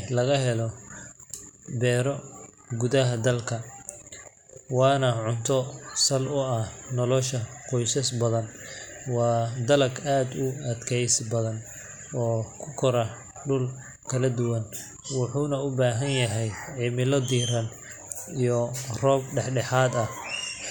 laga beero gudaha dalka, waana cunto sal u ah nolosha qoysas badan. Waa dalag aad u adkaysi badan oo ku kora dhul kala duwan, wuxuuna u baahan yahay cimilo diiran iyo roob dhexdhexaad ah.